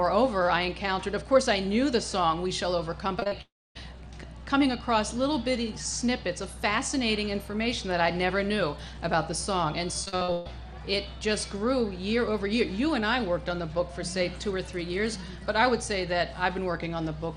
moreover, I encountered, of course, I knew the song We Shall Overcome, but I coming across little bitty snippets of fascinating information that I never knew about the song. And so it just grew year over year. You and I worked on the book for, say, two or three years, but I would say that I've been working on the book